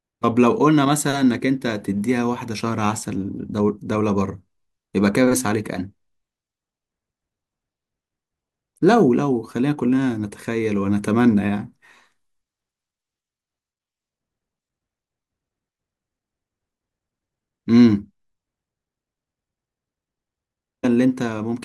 طب لو قلنا مثلا انك انت تديها واحدة شهر عسل دول... دولة بره يبقى كابس عليك انا لو لو خلينا كلنا نتخيل ونتمنى يعني امم اللي انت ممكن